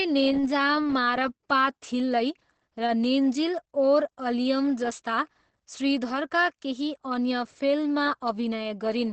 नेन्जाम मारप्पाथिल्लै र नेन्जिल ओर अलयम जस्ता श्रीधरका केही अन्य फिल्ममा अभिनय गरिन्।